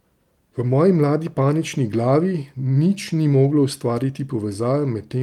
V moji mladi, panični glavi nič ni moglo ustvariti povezave med